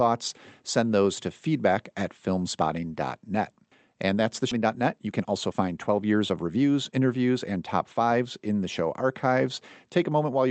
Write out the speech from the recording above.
thoughts. Send those to feedback at filmspotting.net. And that's the filmspotting.net, you can also find 12 years of reviews, interviews, and top fives in the show archives. Take a moment while